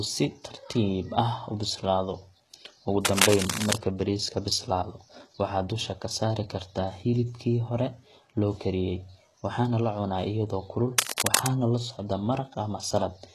si tartiib ah u bislaado. Ugu dambeyn, marka bariiska bislaado, waxaad dusha ka saari kartaa hilibkii hore loo kariyay. Waxaa la cunaa iyadoo kulul, waxaana la socda maraq ama salad.